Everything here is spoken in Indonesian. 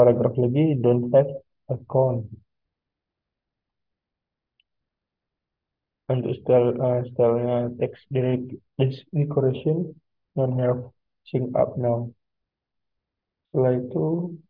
paragraf lagi don't have account untuk style uh, stylenya text decoration non have sync up now setelah itu